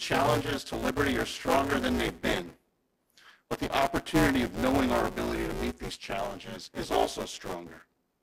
challenges to liberty are stronger than they've been, but the opportunity of knowing our ability to meet these challenges is also stronger.